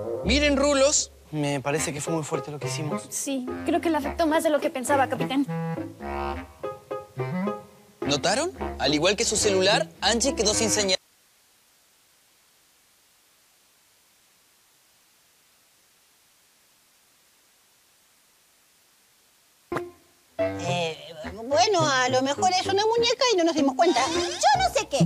Miren, Rulos, me parece que fue muy fuerte lo que hicimos. Sí, creo que le afectó más de lo que pensaba, capitán. ¿Notaron? Al igual que su celular, Angie quedó sin señal. Eh, bueno, a lo mejor es una muñeca y no nos dimos cuenta. Yo no sé qué,